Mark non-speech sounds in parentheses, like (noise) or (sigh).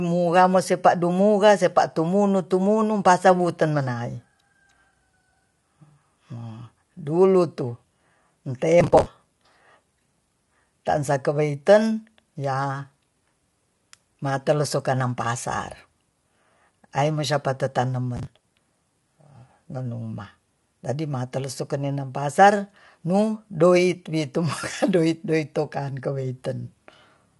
dimuramosepa dumuga sepa tumunu-tumunu pasa buten manai dulu tu tempo tansakoweiten ya matelosokanampasar ai mosiapatatetanemen nonuma jadi matelu sukani nan pasar nu doi (laughs) doi tumuga doid-doid tukaan kaweiten